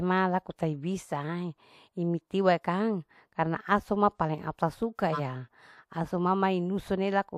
laku tai bisa itewe kang karna aso ma paling au sasukaya aso mama inuse lako